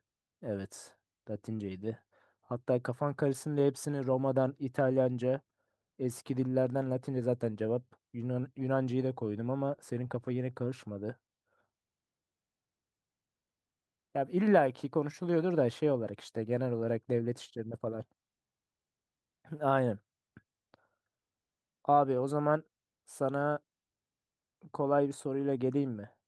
Evet, Latinceydi. Hatta kafan karışsın diye hepsini Roma'dan İtalyanca, eski dillerden Latince zaten cevap. Yunan, Yunancayı da koydum ama senin kafa yine karışmadı. Ya illa ki konuşuluyordur da şey olarak işte genel olarak devlet işlerinde falan. Aynen. Abi o zaman sana kolay bir soruyla geleyim mi?